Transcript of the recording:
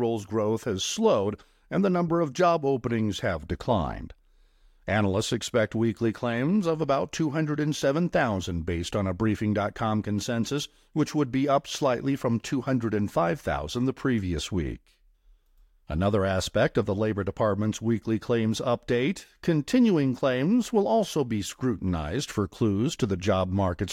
growth has slowed and the number of job openings have declined. Analysts expect weekly claims of about 207,000 based on a Briefing.com consensus, which would be up slightly from 205,000 the previous week. Another aspect of the Labor Department's weekly claims update continuing claims will also be scrutinized for clues to the job market's